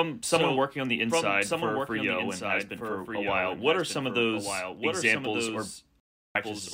so, from someone working on the inside for for Yoh and has been for a while, what are some of those examples or practices,